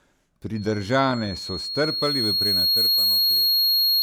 Pridržane so strpali v prenatrpano klet.